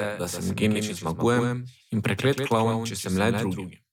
se, da sem genij, če zmagujem, in preklet klovn, če sem le drugi.